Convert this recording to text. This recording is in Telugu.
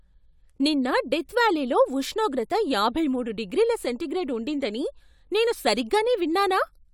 నిన్న డెత్ వ్యాలీలో ఉష్ణోగ్రత యాభై మూడు డిగ్రీల సెంటీగ్రేడ్ ఉండిందని నేను సరిగ్గానే విన్నానా?